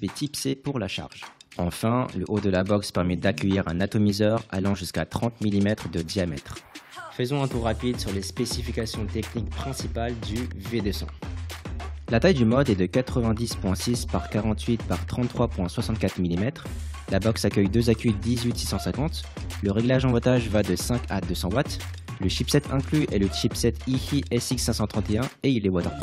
type C pour la charge. Enfin, le haut de la box permet d'accueillir un atomiseur allant jusqu'à 30 mm de diamètre. Faisons un tour rapide sur les spécifications techniques principales du V200. La taille du mode est de 90.6 par 48 par 33.64 mm. La box accueille deux AQ 18650. Le réglage en wattage va de 5 à 200 watts. Le chipset inclus est le chipset IHI SX531 et il est waterproof.